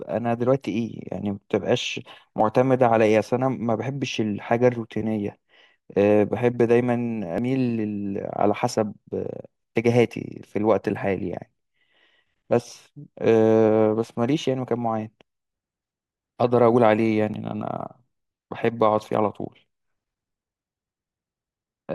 انا دلوقتي ايه يعني ما بتبقاش معتمده على ايه أصل انا ما بحبش الحاجه الروتينيه أه بحب دايما اميل لل... على حسب آه، اتجاهاتي في الوقت الحالي يعني بس أه بس ماليش يعني مكان معين اقدر اقول عليه يعني ان انا بحب اقعد فيه على طول